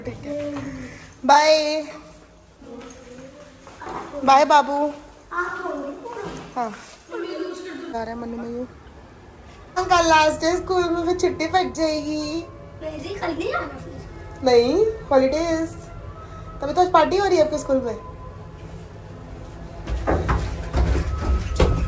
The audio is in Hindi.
ठीक है बाय बाय बाबू हाँ मनु मयू कल लास्ट डे स्कूल में फिर छुट्टी पट जाएगी नहीं हॉलीडेज तभी तो आज पार्टी हो रही है आपके स्कूल में